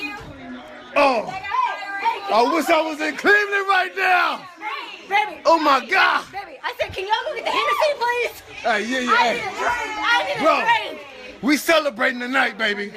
them? Oh. I wish I was in Cleveland right now. Baby. Oh my God. Baby, I said, can y'all go get the Hennessy, please? Hey, yeah, yeah. I need a drink. I need a Bro. drink. We celebrating tonight, baby.